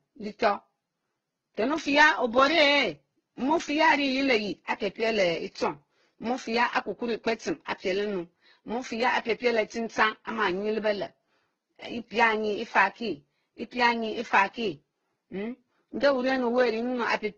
léhtúrr; ntenoféya oborr eeh, mom ofehyá anrieleye aré pielpiel E'chóng, mom ofehya amrieleye aré pielpiel E'chóng, mom ofehya aré ku̇rr-kurr ekpetsem aré piel-emi mon ofehyá Apiel-piel Achén cháng Amányu̇eh lé-beléb Epianyie éfarrki mmh nde-wuren oweh arienu ápiepiel